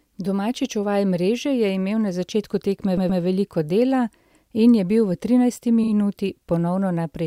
Domači čuvaj mreže je imel na začetku tekme veliko dela in je bil v trinajsti minuti ponovno na